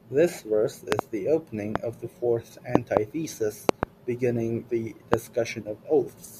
This verse is the opening of the fourth antithesis, beginning the discussion of oaths.